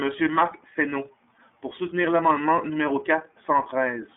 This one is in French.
Monsieur Marc Fesneau, pour soutenir l’amendement numéro quatre cent treize.